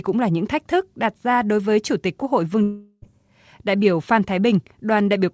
cũng là những thách thức đặt ra đối với Chủ tịch Quốc hội Vương Đại biểu Phan Thái Bình, đoàn đại biểu